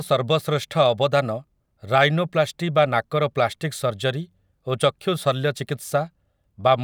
ସର୍ବଶ୍ରେଷ୍ଠ ଅବଦାନ ରାଇନୋପ୍ଲାଷ୍ଟି ବା ନାକର ପ୍ଲାଷ୍ଟିକ ସର୍ଜରୀ ଓ ଚକ୍ଷୁ ଶଲ୍ୟ ଚିକିତ୍ସା ବା